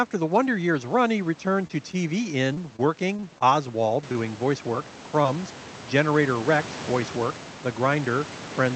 after the Wonder Years run, he returned to TV in Working, Oswald doing voice work, Crumbs, Generator Rex voice work, The Grinder, Friends